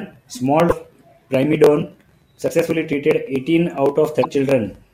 small of primidone successfully treated eighteen out of children.